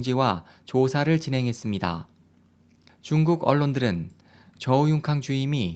조사를 진행했습니다. 중국 언론들은 저우융캉 주임이